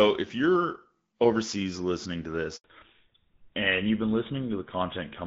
so if you're overseas listening to this, and you've been listening to the content coming